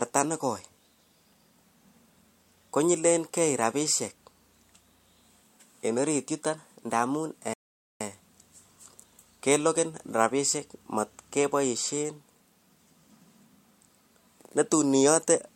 negoi konyilen gei rabishek en oriit yuton ndamuun keloken rabishek mat keboishen netun iyote